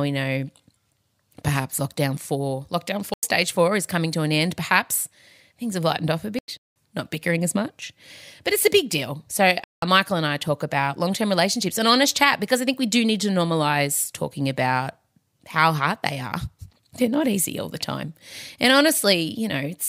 we know perhaps lockdown four, lockdown four, stage four is coming to an end. Perhaps things have lightened off a bit, not bickering as much. But it's a big deal. So Michael and I talk about long term relationships, an honest chat, because I think we do need to normalize talking about how hard they are. They're not easy all the time. And honestly, you know, it's